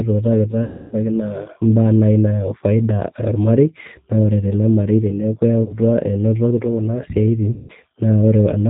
etutakitia nebaiki naai na baa nayau faida ormarei naa koree tele marei teniaku naa enotoki isiatin naa koree